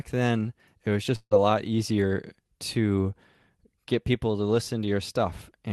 then it was just a lot easier to get people to listen to your stuff.